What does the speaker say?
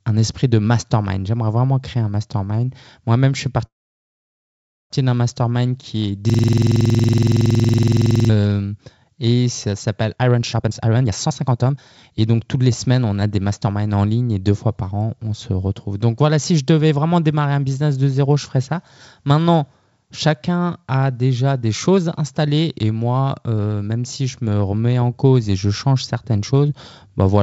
un esprit de mastermind. J'aimerais vraiment créer un mastermind. Moi-même, je suis parti d'un mastermind qui est dédié Euh, et ça s'appelle Iron Sharpens Iron. Il y a 150 hommes et donc toutes les semaines on a des masterminds en ligne et deux fois par an on se retrouve. Donc voilà, si je devais vraiment démarrer un business de zéro, je ferais ça. Maintenant, chacun a déjà des choses installées et moi, euh, même si je me remets en cause et je change certaines choses, bah voilà,